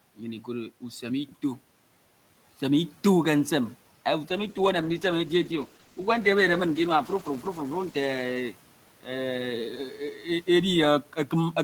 nnyin ikesud e usem ito. Usem ito ke nsem, usen ito enen ndisem eti eti o ukwe nte ebede mm ke usua, fru fru fru fru nte edi